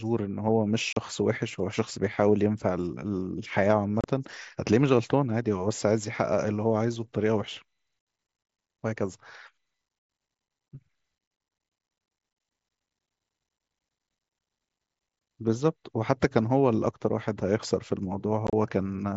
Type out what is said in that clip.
ان هو مش شخص وحش هو شخص بيحاول ينفع ال- الحياة عامة هتلاقيه مش غلطان عادي هو بس عايز يحقق اللي هو عايزه بطريقة وحشة وهكذا بالظبط وحتى كان هو اللي اكتر واحد هيخسر في الموضوع هو كان